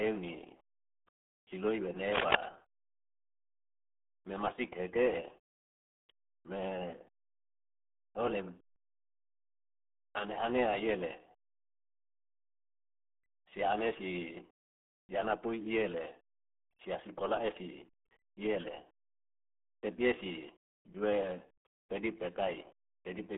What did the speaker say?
heuni wenewa nemasik kehe ke'e me olem ane anea yele si anesi yana pui i'yele si asikola esi yele tepi esi du pedi pekai, pedi